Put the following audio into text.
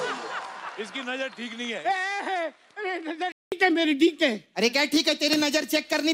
इसकी नजर ठीक नहीं है ए, ए, नजर ठीक है मेरी ठीक है अरे क्या ठीक है तेरी नजर चेक करनी